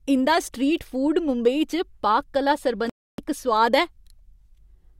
इं'दा street food Mumbai च पाक कला सरबंधी इक सोआद ऐ।